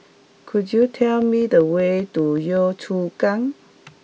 could you tell me the way to Yio Chu Kang